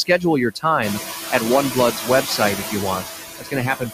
schedule your time time at Blood's website if you want. That's going to happen from